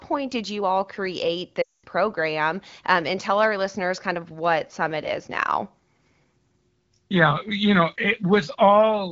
point did you all create this program? Um, and tell our listeners kind of what Summit is now. Yeah, you know, it, with all